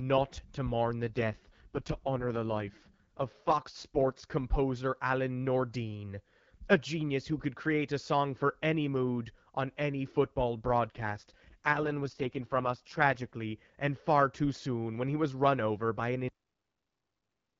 not to mourn the death, but to honor the life of Fox Sports composer Alan Nordine, a genius who could create a song for any mood on any football broadcast. Alan was taken from us tragically and far too soon when he was run over by an